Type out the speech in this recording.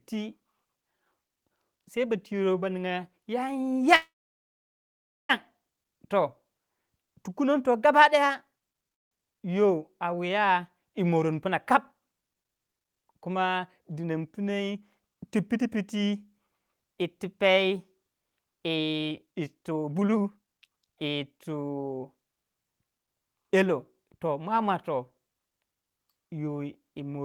twi sai ba twu yo ba ninga yan yang toh ti kunon ton mua mua. Yon a wuya yi moron Puna kap. Kuma denan punai. ti puti puti yi ti pey yi irtu bulu yi tu bulu toh mwamwa toh yoyi